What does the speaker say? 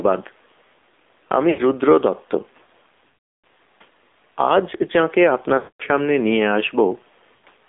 আমি রুদ্র দত্ত আজ যাকে আপনাদের সামনে নিয়ে আসব